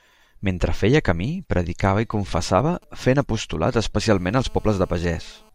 Mentre feia camí, predicava i confessava, fent apostolat, especialment als pobles de pagès.